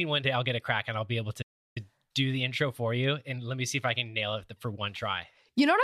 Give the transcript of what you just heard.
one day I'll get a crack and I'll be able to to do the intro for you. And let me see if I can nail it for one try. You know what